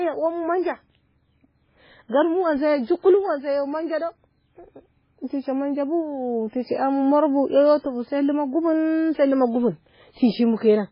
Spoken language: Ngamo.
yiya a omu manja garinmu woi yo jukkulu wonse yo manja ɗo mu tishe manja bu tishe ƙa mu mor bu ei yoto bu kaba lumak guhun sai lamak guhun tishinmu kenan